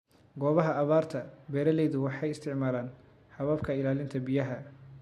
Goobaha abaarta, beeralaydu waxay isticmaalaan hababka ilaalinta biyaha.